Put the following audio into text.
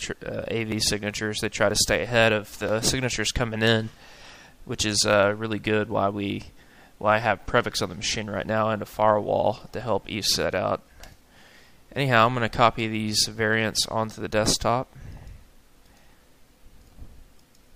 uh, AV signatures. They try to stay ahead of the signatures coming in, which is really good. Why we why I have Prevx on the machine right now and a firewall to help ease that out. Anyhow, I'm going to copy these variants onto the desktop.